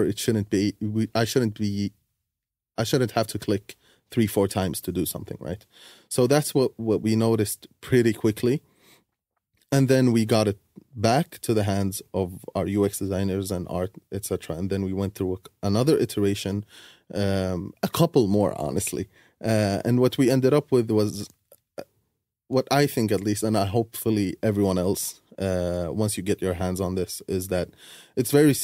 it shouldn't be. We, I shouldn't be. I shouldn't have to click three, four times to do something, right? So that's what what we noticed pretty quickly and then we got it back to the hands of our UX designers and art, etc. And then we went through another iteration, um, a couple more, honestly. Uh, and what we ended up with was uh, what I think, at least, and I hopefully everyone else, uh, once you get your hands on this, is that it's very